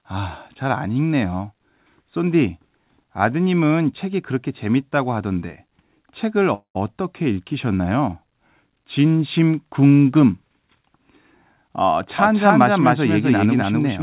아, 잘 안 읽네요. 쏜디, 아드님은 책이 그렇게 재밌다고 하던데, 책을 어떻게 읽히셨나요? 진심 궁금. 어, 차한 잔 마시면서 얘기 나누고 싶네요.